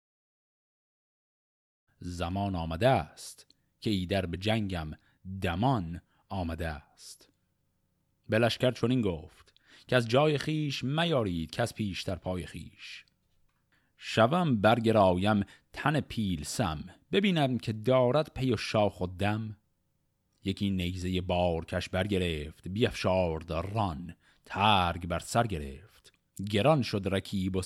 همانا که او را زمان آمده است که ایدر به جنگم دمان آمده است بلشکر چون چنین گفت که از جای خیش میارید از پیش در پای خیش شوم برگرایم تن پیلسم ببینم که دارد پی و شاخ و دم یکی نیزه بارکش برگرفت بیفشارد ران ترگ بر سر گرفت گران شد رکیب و